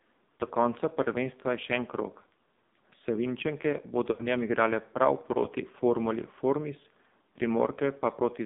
Do konca prvenstva je še en krog, Savinjčanke bodo njem igrale prav proti Formuli Formis, Primorke pa proti